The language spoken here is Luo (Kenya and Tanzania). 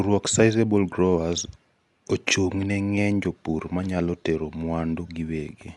riwruog sizeable growers chung'ne ng'eny jopur manyalo tero mwandu giwegi